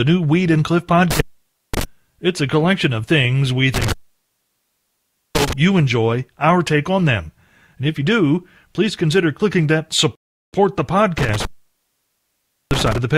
new Weed and Cliff podcast. It's a collection of things we you enjoy our take on them. And if you do, please consider clicking that support the podcast of the